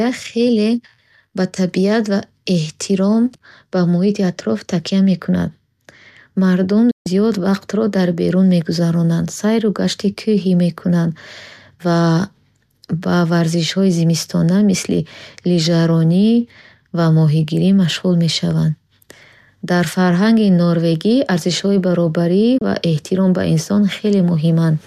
хеле ба табиат ва эҳтиром ба муҳити атроф такя мекунад. Мардум зиёд вақтро дар берун мегузаронанд, сайру гашти кӯҳӣ мекунанд ва ба варзишҳои зимистона, мисли лижаронӣ ва моҳигирӣ машғул мешаванд. Дар фарҳанги норвегӣ арзишҳои баробарӣ ва эҳтиром ба инсонҳо хеле муҳиманд.